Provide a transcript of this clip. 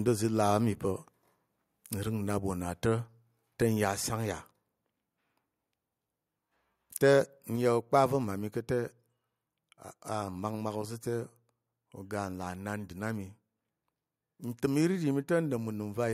te, uzi i là a mi pa̱ n rəng nnap wò na ta̱ te, n ya sang yà. Te n ya okpa va̱ mmami ko te n yà mmakmak ozo te oga là nnandər a mi. Ntəm iriri mi te, n ɗom unəm va̱ i